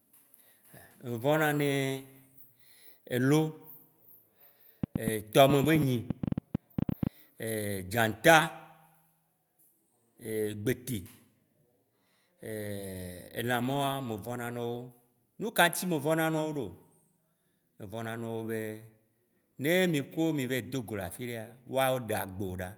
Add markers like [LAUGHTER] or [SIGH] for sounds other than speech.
Evɔ̃na neee elo, [HESITATION] tɔme be nyi, [HESITATION] dzãta, [HESITATION] gbete, [HESITATION] elã mawoa me vɔ̃na nɔwo. Nukaŋti mevɔ̃na nɔwo ɖo? Mevɔ̃na nɔwo be, ne mi kuwo mi vae dogo la afiɖea, woaɖe agbewò ɖa,